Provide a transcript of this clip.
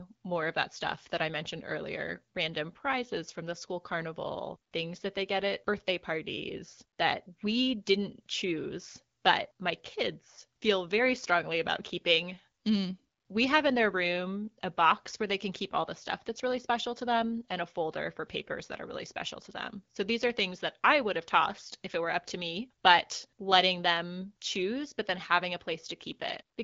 more of that stuff that I mentioned earlier random prizes from the school carnival, things that they get at birthday parties that we didn't choose, but my kids feel very strongly about keeping. Mm we have in their room a box where they can keep all the stuff that's really special to them and a folder for papers that are really special to them. So these are things that I would have tossed if it were up to me, but letting them choose, but then having a place to keep it.